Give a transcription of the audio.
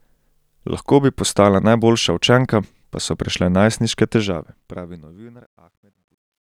Lahko bi postala najboljša učenka, pa so prišle najstniške težave, pravi novinar Ahmed Burić.